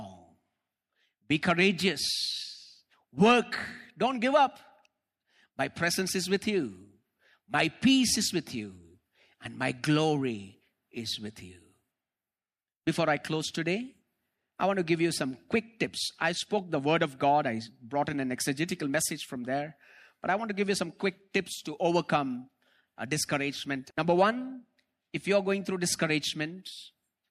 be courageous. Work. Don't give up. My presence is with you. My peace is with you. And my glory is with you. Before I close today, I want to give you some quick tips. I spoke the word of God, I brought in an exegetical message from there, but I want to give you some quick tips to overcome uh, discouragement. Number one, if you're going through discouragement,